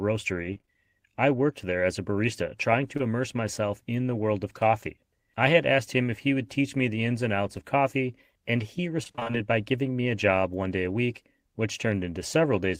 roastery, I worked there as a barista, trying to immerse myself in the world of coffee. I had asked him if he would teach me the ins and outs of coffee, and he responded by giving me a job one day a week, which turned into several days